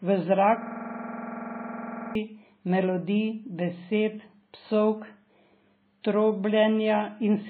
V zraku melodij, besed, psovk, trobljenja in